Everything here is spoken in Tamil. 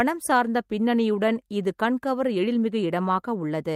வனம் சார்ந்த பின்னணியுடன் இது கண்கவர் எழில்மிகு இடமாக உள்ளது.